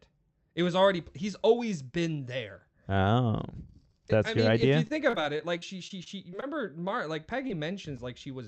It was already he's always been there. Oh. That's I your mean, idea. If you think about it, like she she she remember Mar like Peggy mentions like she was